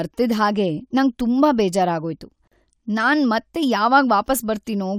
ಬರ್ತಿದ್‌ ಹಾಗೇ ನಂಗ್ ತುಂಬಾ ಬೇಜಾರಾಗೋಯ್ತು. ನಾನ್‌ ಮತ್ತೆ ಯಾವಾಗ್‌ ವಾಪಸ್‌ ಬರ್ತೀನೋ